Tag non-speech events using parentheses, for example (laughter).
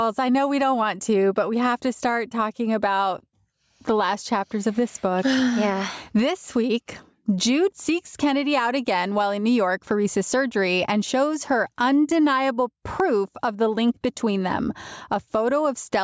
I know we don't want to, but we have to start talking about the last chapters of this book. (sighs) yeah. This week, Jude seeks Kennedy out again while in New York for Reese's surgery and shows her undeniable proof of the link between them a photo of Stella